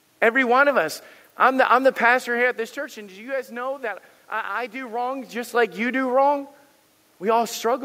Every one of us. I'm the, I'm the pastor here at this church, and do you guys know that I, I do wrong just like you do wrong? We all struggle